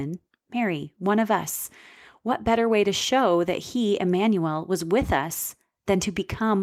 Mary, one of us. What better way to show that he, Emmanuel, was with us than to become